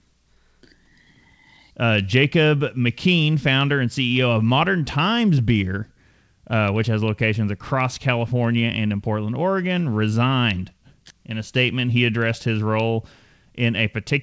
uh, Jacob McKean, founder and CEO of Modern Times Beer, uh, which has locations across California and in Portland, Oregon, resigned. In a statement, he addressed his role in a particular